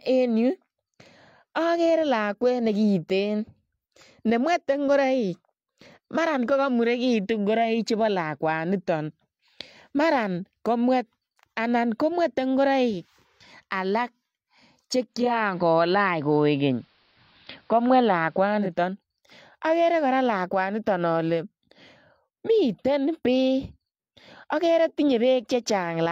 en yu, agere lakwet ne kiten nemwete ngoroik marakokamuregitun ngoroik chupo lakwanito, marakomwet, anan komwete ngoroik alak chekian kolach koegeny komwet lakwaniton. Agere kora lakwaniton ale miten bii, agere tinye beek che chang